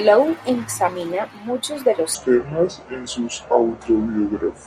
Angelou examina muchos de los temas en sus autobiografías